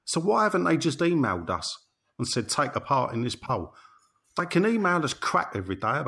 So why haven't they just emailed us and said take a part in this poll? They can email us crap every day